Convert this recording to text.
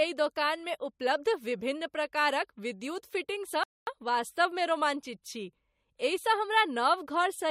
एहि दोकानमे उपलब्ध विभिन्न प्रकारक विद्युत फिटिंगसँ वास्तवमे रोमांचित छी। एहिसँ हमरा नव घर